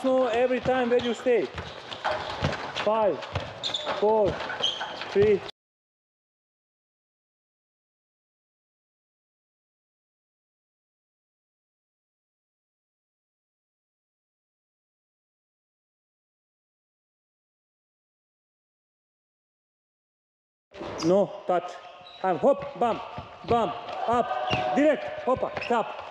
know every time where you stay. Five, four, three, No, touch. And hop, bump, bump, up, direct, hoppa, tap